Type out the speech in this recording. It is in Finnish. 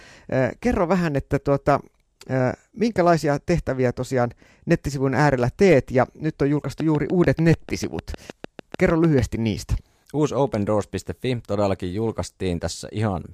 Äh, kerro vähän, että tuota, äh, minkälaisia tehtäviä tosiaan nettisivun äärellä teet, ja nyt on julkaistu juuri uudet nettisivut kerro lyhyesti niistä. Uusi opendoors.fi todellakin julkaistiin tässä ihan